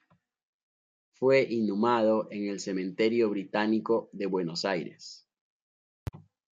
Fue inhumado en el Cementerio Británico de Buenos Aires.